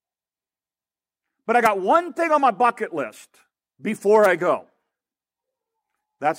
But I got one thing on my bucket list before I go that's